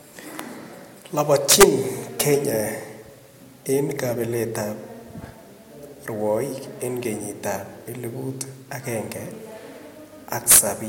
lapatyin Kenya en kapeleet ap rwaig en kenyitap elipuut agengee sabini